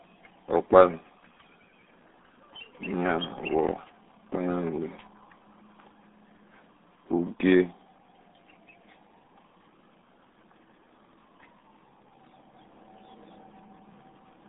nor, pa yam yam-win, pa-yam owoo opa yam ugie